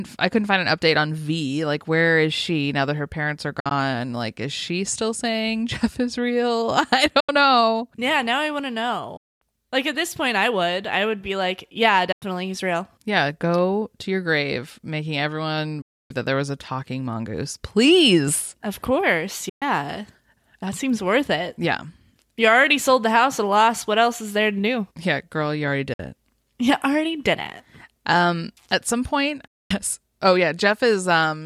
I couldn't find an update on V. Like where is she now that her parents are gone? Like is she still saying Gef is real? I don't know. Yeah, now I want to know. Like at this point I would. I would be like, yeah, definitely he's real. Yeah, go to your grave making everyone that there was a talking mongoose. Please. Of course. Yeah. That seems worth it. Yeah. You already sold the house at a loss. What else is there to do? Yeah, girl, you already did it. You already did it. Um, at some point, guess. Oh yeah, Gef is um